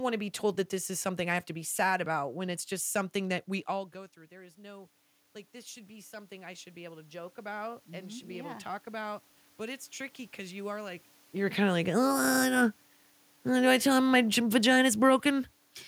want to be told that this is something I have to be sad about when it's just something that we all go through. There is no like this should be something I should be able to joke about and mm-hmm, should be yeah. able to talk about. But it's tricky because you are like you're kind of like oh, I do I tell him my vagina is broken?